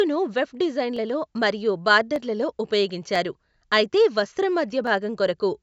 weft డిజైన్లలో మరియు బార్డర్లలో ఉపయోగించారు, అయితే వస్త్రం మధ్య భాగం కొరకు